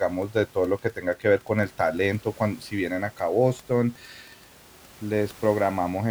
encargamos de todo lo que tenga que ver con el talento, cuando, si vienen acá a Boston, les programamos